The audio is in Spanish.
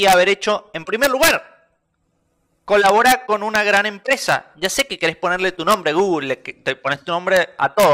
haber hecho en primer lugar. Colabora con una gran empresa. Ya sé que querés ponerle tu nombre, Google. Te pones tu nombre a todo.